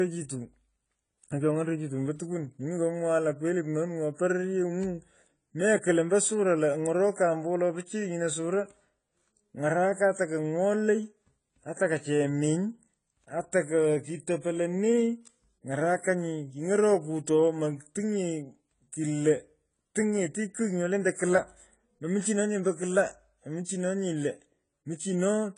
kyony’erochitu. moke kyong’erochitu ambo tukwan. nyini komwoghan lo kweli monung’o pororyeny’u. mekwol ombo sura lo ny’orokan ombowolo pichiy nyino sura. ng’ara ata kony’owolei ata kacheminy ata ko kitopo lenee ny’arakanyi kiny’orokot oo. mutunynye kulo tingeti kigh nyolentei k’laa momichinonye ombo k’laa. momichinonye lo. michino